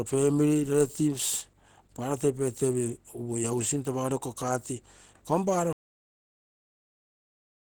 family, relatives egu sinto apagoro egu ako card komparo,